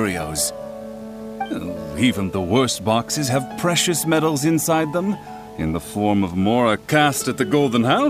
curios. Oh, even the worst boxes have precious metals inside them, in the form of Mora cast at the Golden House,